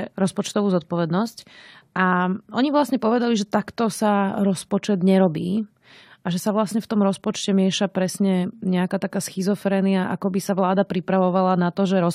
rozpočtovú zodpovednosť. A oni vlastne povedali, že takto sa rozpočet nerobí a že sa vlastne v tom rozpočte mieša presne nejaká taká schizofrenia, ako by sa vláda pripravovala na to, že